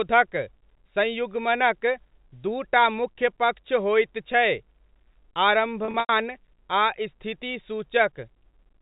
संयुग्मनक दू टा मुख्य पक्ष होइत छै, आरम्भमाण आ स्थिति सूचक।